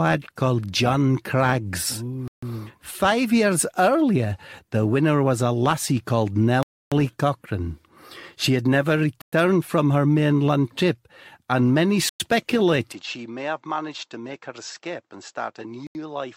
lad called John Craggs. Ooh. Five years earlier, the winner was a lassie called Nellie Cochrane. She had never returned from her mainland trip, and many speculated she may have managed to make her escape and start a new life